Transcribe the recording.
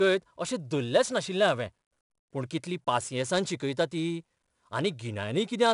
शिकयत अशें धल्लेंच नाशिल्लें हावें, पूण कितली पासियेंसान शिकयता ती. आनी गिन्यानय कितें